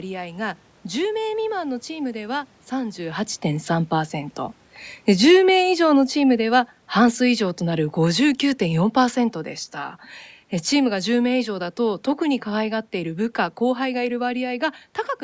割合が10名未満のチームでは38.3%。10名以上のチームでは半数以上となる59.4%でした。チームが10名以上だと特に可愛がっている部下後輩がいる割合が高く